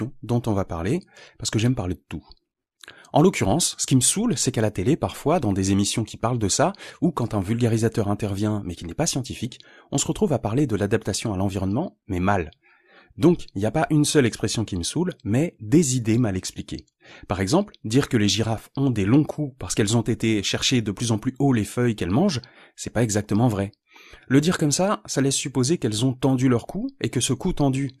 dont on va parler, parce que j'aime parler de tout. En l'occurrence, ce qui me saoule, c'est qu'à la télé, parfois, dans des émissions qui parlent de ça, ou quand un vulgarisateur intervient mais qui n'est pas scientifique, on se retrouve à parler de l'adaptation à l'environnement, mais mal. Donc, il n'y a pas une seule expression qui me saoule, mais des idées mal expliquées. Par exemple, dire que les girafes ont des longs coups parce qu'elles ont été chercher de plus en plus haut les feuilles qu'elles mangent, c'est pas exactement vrai. Le dire comme ça, ça laisse supposer qu'elles ont tendu leur cou et que ce cou tendu